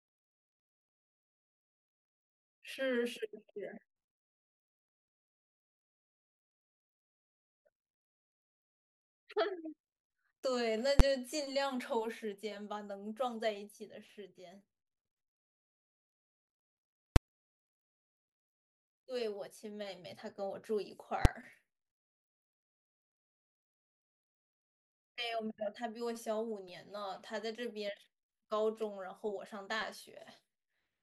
是是是，对，那就尽量抽时间吧，能撞在一起的时间。对，我亲妹妹，她跟我住一块儿。没有没有，她比我小五年呢，她在这边上高中，然后我上大学。